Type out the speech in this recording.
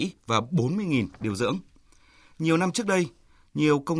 và 40.000 điều dưỡng. Nhiều năm trước đây, nhiều công